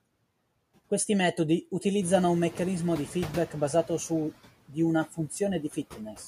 Questi metodi utilizzano un meccanismo di feedback basato su di una "funzione di fitness".